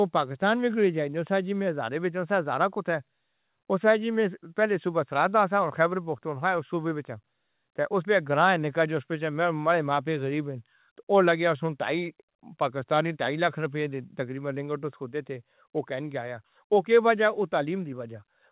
پاکستان وچ کرے زیندی اُساجی وچ ہریانہ توں زرا کُتے اُساجی پہلے صبح سرائے دا سا خیبر پختون ہے۔ اُس اوہ بھی بیچا۔ اُس وچ گرانے نکے جیسے غریب لگے یا ٹائی پاکستانی ٹائی لکھ روپے دے تقریباً دیندے۔ اوہ کہنے کے آیا۔ اوکے بجا او تعلیم دی وجہ